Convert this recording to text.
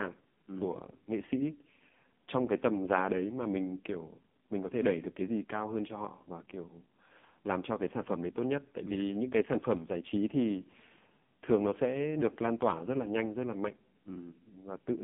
hàng ừ. của nghệ sĩ trong cái tầm giá đấy mà mình kiểu mình có thể đẩy được cái gì cao hơn cho họ và kiểu làm cho cái sản phẩm đấy tốt nhất tại vì yeah. những cái sản phẩm giải trí thì thường nó sẽ được lan tỏa rất là nhanh rất là mạnh ừ. và tự